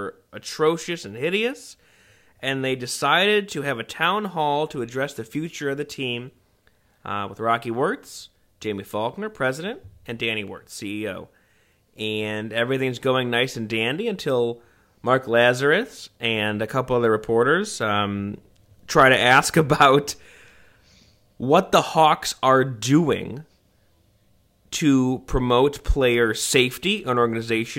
atrocious and hideous. And they decided to have a town hall to address the future of the team uh, with Rocky Wirtz, Jaime Faulkner, president, and Danny Wirtz, CEO. And everything's going nice and dandy until Mark Lazerus and a couple other reporters um, try to ask about what the Hawks are doing to promote player safety and organizational